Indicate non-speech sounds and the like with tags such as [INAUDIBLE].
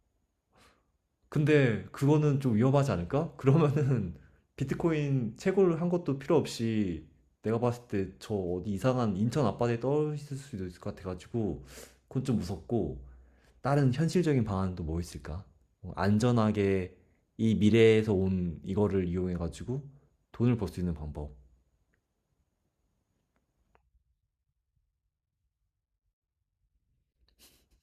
근데 그거는 좀 위험하지 않을까? 그러면은 [LAUGHS] 비트코인 채굴 한 것도 필요 없이 내가 봤을 때 저 어디 이상한 인천 앞바다에 떠 있을 수도 있을 것 같아가지고 그건 좀 무섭고 다른 현실적인 방안은 또 뭐 있을까? 어, 안전하게 이 미래에서 온 이거를 이용해가지고 돈을 벌 수 있는 방법.